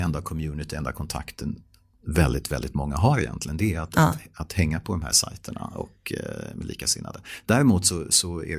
enda community, enda kontakten väldigt, väldigt många har egentligen. Det är att, ja. att, att, hänga på de här sajterna och eh, med likasinnade. Däremot så, så är